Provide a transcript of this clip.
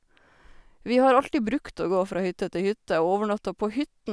Vi har alltid brukt å gå fra hytte til hytte og overnatta på hyttene.